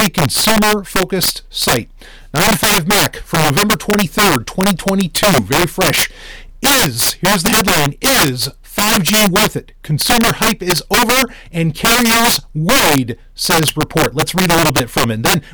consumer focused site. 9 to 5 Mac from November 23rd, 2022, very fresh. Is, here's the headline, is 5G worth it? Consumer hype is over and carriers worried, says report. Let's read a little bit from it. And then,